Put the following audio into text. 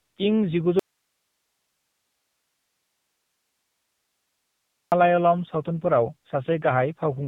इं 1980 मालायालम सावथुनफोराव सासे गाहाय